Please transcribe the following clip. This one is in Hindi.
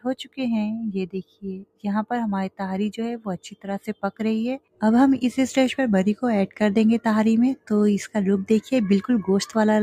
हो चुके हैं ये देखिए यहाँ पर हमारी तहारी जो है वो अच्छी तरह से पक रही है अब हम इस स्टेज पर बरी को ऐड कर देंगे तहारी में तो इसका लुक देखिए बिल्कुल गोश्त वाला